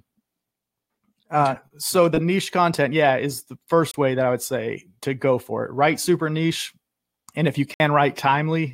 Uh, so the niche content, yeah, is the first way that I would say to go for it. Write super niche, and if you can write timely